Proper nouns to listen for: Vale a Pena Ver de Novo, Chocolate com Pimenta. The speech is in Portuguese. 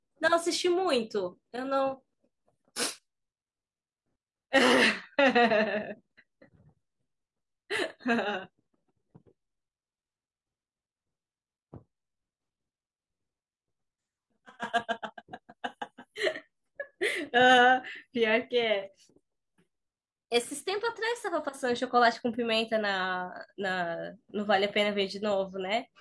não assisti muito. Eu não. Ah, pior que é. Esses tempos atrás estava passando chocolate com pimenta na, na, no Vale a Pena Ver de novo, né?